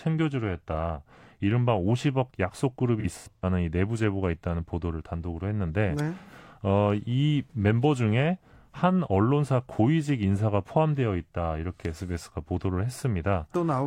챙겨주려 했다. 이른바 50억 약속 그룹이 있었다는 이 내부 제보가 있다는 보도를 단독으로 했는데 네? 어, 이 멤버 중에 한 언론사 고위직 인사가 포함되어 있다 이렇게 SBS가 보도를 했습니다. 또